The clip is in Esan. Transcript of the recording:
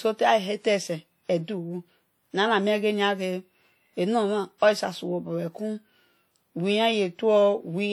hatele seh-do-wu na na mie ghenie eno mhan osu suwobo bhe ku wi ya ye tuo ok wi